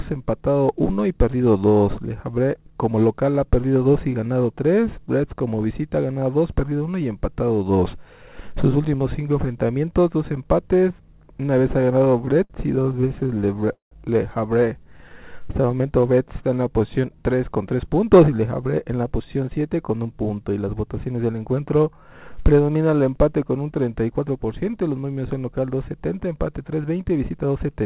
empatado 1 y perdido 2. Le Havre como local ha perdido 2 y ganado 3. Reds como visita ha ganado 2, perdido 1 y empatado 2. Sus últimos 5 enfrentamientos, 2 empates. Una vez ha ganado Bretts y dos veces Le, Le Havre. Hasta el momento Brett está en la posición 3 con 3 puntos y Lejabre en la posición 7 con 1 punto. Y las votaciones del encuentro predominan el empate con un 34%, los movimientos son local 270, empate 320, visita